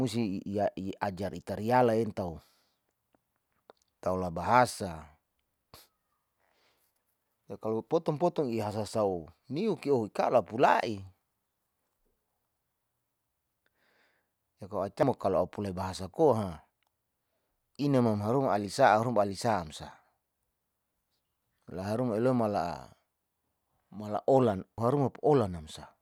musi iajar ita riala entau taola bahasa kalo poton-poton i hasa sau niu kio ikala pulai, kalo cale numu kalo a'u pulai bahasa koa ina mama harua alisa harumba alisa amsa l haruma iloma ala mala olan haruma puolan namsa